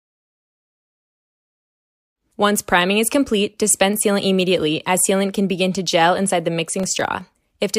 Once priming is complete, dispense sealant immediately as sealant can begin to gel inside the mixing straw. If